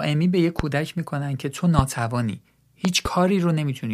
دائمی به یه کودک میکنن که تو ناتوانی هیچ کاری رو نمیتونی